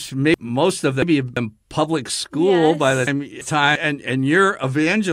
maybe most of them public school yes. by the time, and, and you're